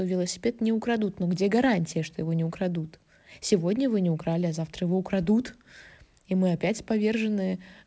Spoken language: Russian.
велосипед не украдут. Но ну, где гарантия, что его не украдут? Сегодня его не украли, а завтра его украдут. И мы опять повержены